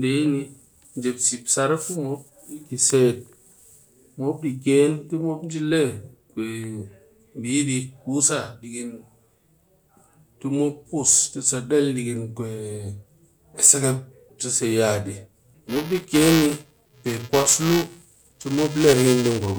nde ni njep seep sar ku moop di ki set moop ɗi ken ti mop nje le kusa dighin ti mop pus ti sa del dighin sekep ti nje sa ya di, mop di ken pe pwas luu tɨ le rin ɗi yi ngurum